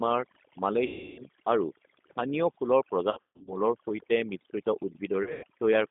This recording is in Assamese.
মালয়েছিয়ান আৰু স্থানীয় ফুলৰ প্ৰজাতিৰ মৌলৰ সৈতে মিশ্ৰিত উদ্ভিদৰে তৈয়াৰ